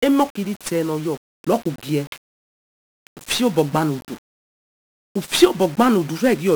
emokirinoyor rokho afio obo gbamudi ufio obogbanudu uregio